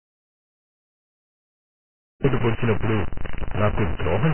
పొడిచినప్పుడు నాకు ద్రోహం